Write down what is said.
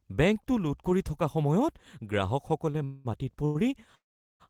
বেংকটো লুট কৰি থকা সময়ত গ্ৰাহকসকলে মাটিত পৰি